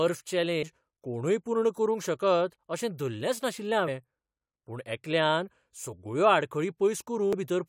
मर्फ challenge कोणूय पूर्ण करूंक शकत अशें धल्लेंच नाशिल्लें हावें. पूण एकल्यान सगळ्यो आडखळी पयस करून वेळेभीतर